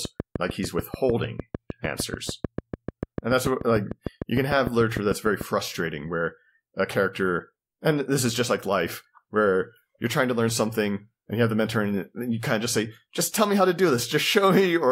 like he's withholding answers. And that's what, like, you can have literature that's very frustrating where a character, and this is just like life, where you're trying to learn something and you have the mentor and you kind of just say, just tell me how to do this, just show me or